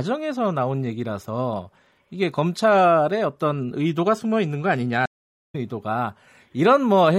과정에서 나온 얘기라서 이게 검찰의 어떤 의도가 숨어 있는 거 아니냐 의도가 이런 뭐